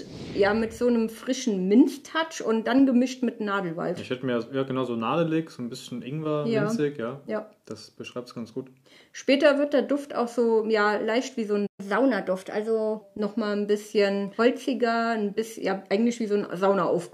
ja, mit so einem frischen Minztouch und dann gemischt mit Nadelwald. Ich hätte mir, ja genau, so nadelig, so ein bisschen Ingwer, ja. minzig, ja. ja. Das beschreibt es ganz gut. Später wird der Duft auch so, ja, leicht wie so ein Saunaduft. Also nochmal ein bisschen holziger, ein bisschen, ja, eigentlich wie so ein Saunaaufguss.